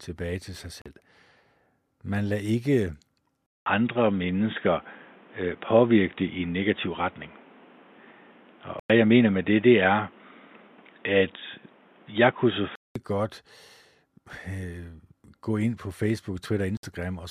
tilbage til sig selv man lader ikke andre mennesker øh, påvirke det i en negativ retning. Og hvad jeg mener med det, det er, at jeg kunne selvfølgelig godt øh, gå ind på Facebook, Twitter, Instagram, og